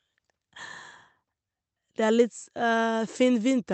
Det er litt fin vinter,